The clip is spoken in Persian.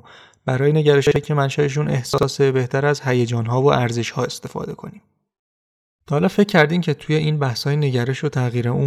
برای نگرش هایی که منشأشون احساس بهتر از هیجان ها و ارزش ها استفاده کنیم تا حالا فکر کردین که توی این بحث های نگرش و تغییر اون